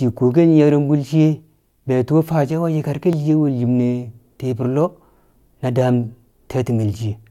shii kuwokel ye̱rṵmbṵl shiye, be tu̱u̱ faashe̱ we nyi̱kar shi̱ye we̱l yim ne̱ ti̱i̱bi̱r lo̱o̱ na daam te̱ti̱me̱ shi̱ye.